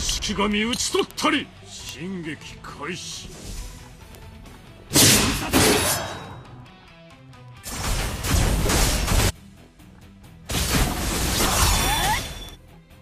式神討ち取ったり進撃開始